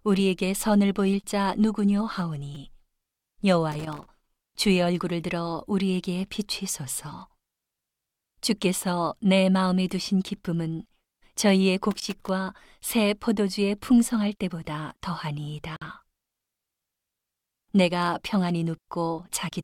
우리에게 선을 보일 자 누구뇨 하오니 여호와여 주의 얼굴을 들어 우리에게 비추소서. 주께서 내 마음에 두신 기쁨은 저희의 곡식과 새 포도주의 풍성할 때보다 더하니이다. 내가 평안히 눕고 자기도